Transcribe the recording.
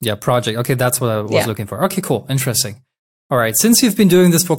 Yeah, project. Okay, that's what I was yeah. looking for. Okay, cool. Interesting. All right, since you've been doing this for